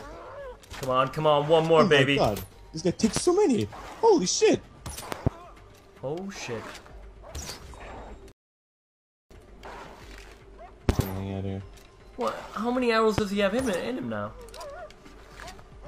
Come on, come on, one more, oh baby. God. This guy takes so many. Holy shit. Oh shit. He's gonna hang out here. What? How many arrows does he have in him now?